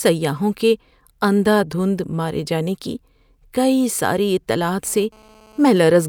سیاحوں کے اندھا دھند مارے جانے کی کئی ساری اطلاعات سے میں لرز